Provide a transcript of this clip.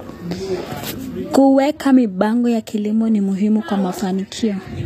Kuweka mipango ya kilimo ni muhimu kwa mafanikio.